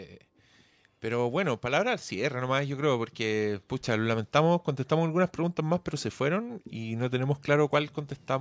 pero bueno, palabra al cierre nomás, yo creo, porque, pucha, lo lamentamos, contestamos algunas preguntas más, pero se fueron y no tenemos claro cuál contestamos